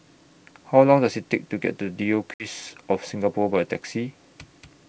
How Long Does IT Take to get to Diocese of Singapore By Taxi